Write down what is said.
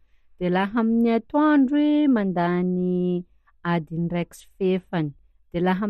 de laha amin'ny atoandro, mandany adin'iraiky sy fefany; de laha